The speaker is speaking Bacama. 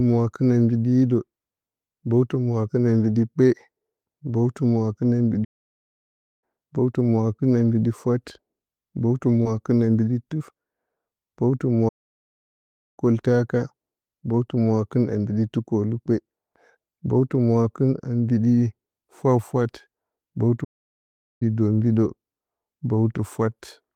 mwakɨn a mbiɗi hiɗə, bəw tə mwakɨn ambiɗi kpe, bəw tə mwakɨn ambiɗi bəw tə mwakɨn a mbiɗi fwat, bəw tə mwakɨn a mbiɗi tɨf, bəw tə tukoltaka, bəw tə mwakɨn a mbiɗi tukalukpe, bəw tə mwakɨn a mbiɗi fwat-fwat bəw tə dombidə, bəw tə fwat,